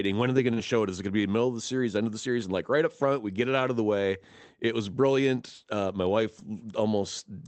when are they going to show it? Is it going to be the middle of the series, end of the series, and like right up front we get it out of the way. It was brilliant. Uh, my wife almost